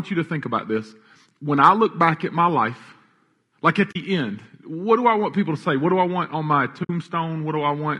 you to think about this. When I look back at my life, like at the end, what do I want people to say? What do I want on my tombstone? What do I want